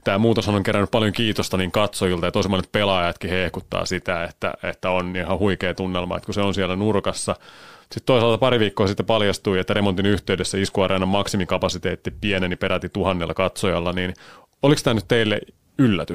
Tämä muutos on kerännyt paljon kiitosta niin katsojilta ja monet pelaajatkin hehkuttaa sitä, että, että on ihan huikea tunnelma, että kun se on siellä nurkassa. Sitten toisaalta pari viikkoa sitten paljastui, että remontin yhteydessä iskuareenan maksimikapasiteetti pieneni peräti tuhannella katsojalla, niin oliko tämä nyt teille yllätys?